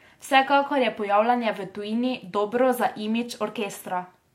Vsekakor je pojavljanje v tujini dobro za imidž orkestra.